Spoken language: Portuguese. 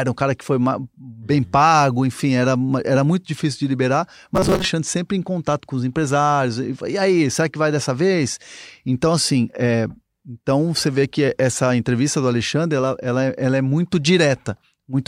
era um cara que foi bem uhum. pago, enfim, era, era muito difícil de liberar, mas o Alexandre sempre em contato com os empresários, e, e aí, será que vai dessa vez? Então, assim, é, então você vê que essa entrevista do Alexandre ela, ela, é, ela é muito direta muito